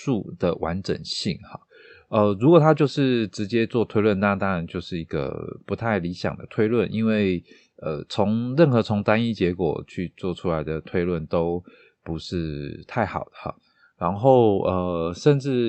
述的完整性哈。呃，如果他就是直接做推论，那当然就是一个不太理想的推论，因为呃，从任何从单一结果去做出来的推论都不是太好的哈。然后呃，甚至